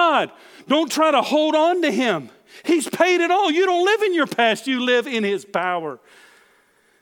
God. Don't try to hold on to Him. He's paid it all. You don't live in your past, you live in His power.